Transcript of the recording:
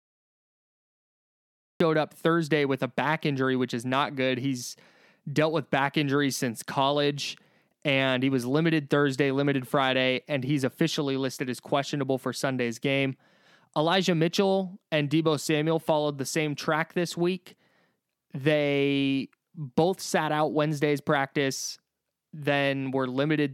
showed up Thursday with a back injury, which is not good. He's dealt with back injuries since college, and he was limited Thursday, limited Friday, and he's officially listed as questionable for Sunday's game. Elijah Mitchell and Deebo Samuel followed the same track this week. They both sat out Wednesday's practice, then were limited